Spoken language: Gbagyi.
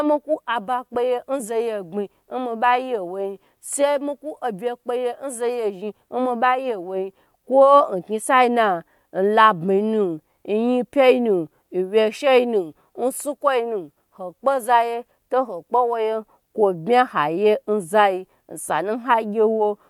mika aba kpeyi n zeye gbi nma ba yi nwoi sai mika abye kpayi n mi ba yi nwoyin kwo nkni sayi na kwon n labmi nyipyi nu, nwesheyin nsukwoyin okpe zaye toho kpe zayen kwo bmi haye zayi osanu ha gye wo,